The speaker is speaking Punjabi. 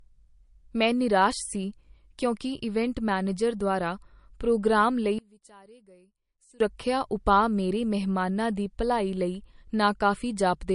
ਮੈਂ ਨਿਰਾਸ਼ ਸੀ ਕਿਉਂਕਿ ਇਵੈਂਟ ਮੈਨੇਜਰ ਦੁਆਰਾ ਪ੍ਰੋਗਰਾਮ ਲਈ ਵਿਚਾਰੇ ਗਏ ਸੁਰੱਖਿਆ ਉਪਾਅ ਮੇਰੇ ਮਹਿਮਾਨਾਂ ਦੀ ਭਲਾਈ ਲਈ ਨਾਕਾਫ਼ੀ ਜਾਪਦੇ